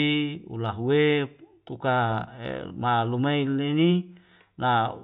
ulahuwe tuka e ma lumei lili na